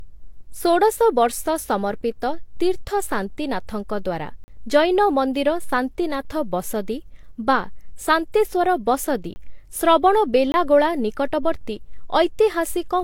ଷୋଡ଼ଶ ବର୍ଷ ସମର୍ପିତ ତୀର୍ଥ ଶାନ୍ତିନାଥଙ୍କ ଦ୍ଵାରା ଜୈନ ମନ୍ଦିର ଶାନ୍ତିନାଥ ବସଦୀ (ବା ଶାନ୍ତେଶ୍ୱର ବସଦୀ) ଶ୍ରବଣବେଲାଗୋଳା ନିକଟବର୍ତ୍ତୀ ଐତିହାସିକ